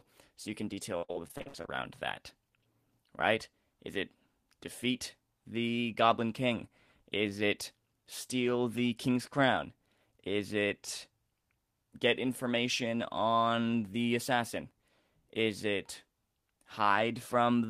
so you can detail all the things around that. Right? Is it defeat the Goblin King? Is it steal the King's crown? Is it get information on the assassin? Is it hide from